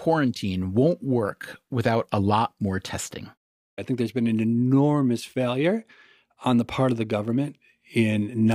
quarantine won't work without a lot more testing. I think there's been an enormous failure on the part of the government in